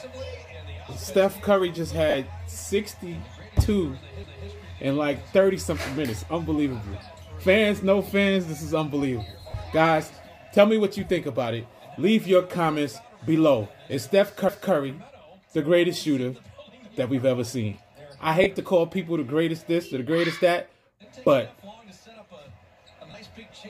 Steph Curry just had 62 in like 30 something minutes. Unbelievable. Fans, no fans, this is unbelievable. Guys, tell me what you think about it. Leave your comments below. Is Steph Curry the greatest shooter that we've ever seen? I hate to call people the greatest this or the greatest that, but